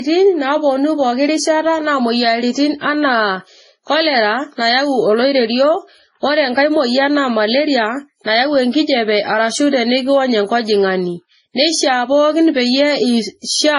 naaponu poki rishata naa imoyiaritin enaa cholera nayau oloirerio ore enkay moyian naa malaria nayau enkijape arashu tenikiwony enkojing'ani neishaa pookin peyie, ishiaa